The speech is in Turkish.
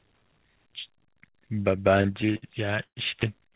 c- b- bence ya işte